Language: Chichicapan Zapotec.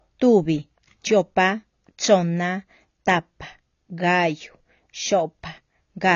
Tuhbi, chiopa, chohnna, tahpa, ga´yu, xo´pa,